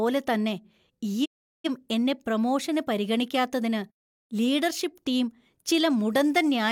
പോലെത്തന്നെ, ഈ എന്നെ പ്രമോഷന് പരിഗണിക്കാത്തതിന് ലീഡർഷിപ്പ് ടീം ചില മുടന്തൻ